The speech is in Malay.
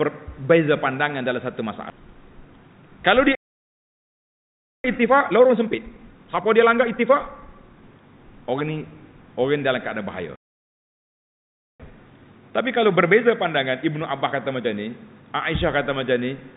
berbeza pandangan dalam satu masalah. Kalau dia ittifaq, lorong sempit. Siapa dia langgar ittifaq, orang ni orang dalam keadaan bahaya. Tapi kalau berbeza pandangan, Ibnu Abbas kata macam ni, Aisyah kata macam ni, eh,